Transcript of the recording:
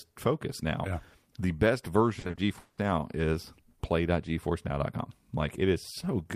focus now. Yeah. The best version of GeForce Now is play.geforcenow.com. Like it is so